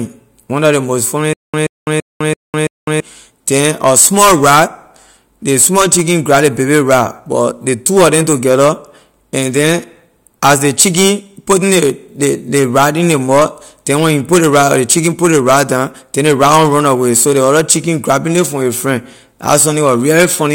one of ley most fuuny then a small rat ley small chicken grap ley baby rat but ley tow wor neh together and then as ley chicken putting ley ley ley rat in ley mouth then when he put ley rat when ley chicken put ley rat down then ley rat want runaway so ley other chicken graping it from a friend la sunni was really funny